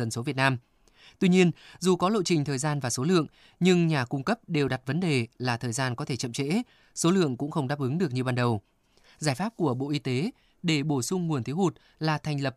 dân số Việt Nam. Tuy nhiên, dù có lộ trình thời gian và số lượng, nhưng nhà cung cấp đều đặt vấn đề là thời gian có thể chậm trễ, số lượng cũng không đáp ứng được như ban đầu. Giải pháp của Bộ Y tế để bổ sung nguồn thiếu hụt là thành lập